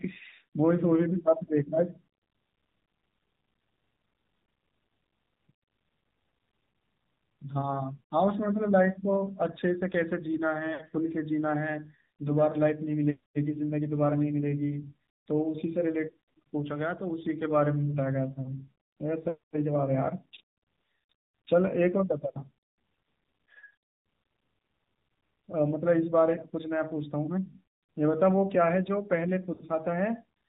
movie movie भी काफी देखा है हाँ हाँ उसमें मतलब लाइफ को अच्छे से कैसे जीना है खुल के जीना है दोबारा लाइफ नहीं मिलेगी जिंदगी दोबारा नहीं मिलेगी तो उसी से रिलेट पूछा गया तो उसी के बारे में बताया गया था यार सही जवाब है यार चल एक और बता अ, मतलब इस बारे कुछ नया पूछता हूँ मैं ये बता वो क्या है जो पहले खुद खाता है